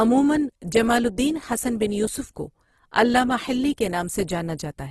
عموماً جمال الدین حسن بن یوسف کو علامہ حِلِّی کے نام سے جانا جاتا